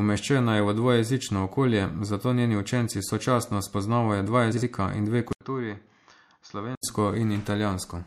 Umeščena je v dvojezično okolje, zato njeni učenci sočasno spoznavajo dva jezika in dve kulturi, slovensko in italijansko.